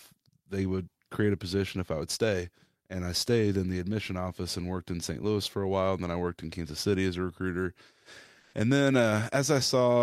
if they would create a position if I would stay. And I stayed in the admission office and worked in St. Louis for a while. And then I worked in Kansas City as a recruiter. And then uh, as I saw,